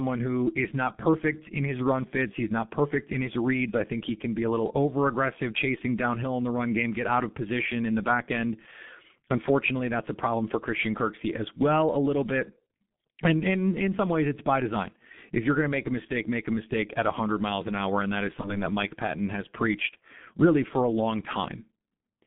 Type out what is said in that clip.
someone who is not perfect in his run fits. He's not perfect in his reads. I think he can be a little over aggressive, chasing downhill in the run game, get out of position in the back end. Unfortunately, that's a problem for Christian Kirksey as well, a little bit and, in in some ways, it's by design. If you're going to make a mistake, make a mistake at 100 miles an hour. And that is something that Mike Pettine has preached really for a long time.